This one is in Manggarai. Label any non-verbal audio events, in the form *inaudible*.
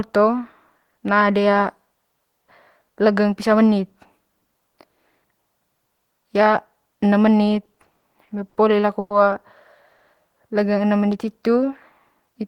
molto nana'a de *hesitation* legong pisa manut enem menit lwgeng one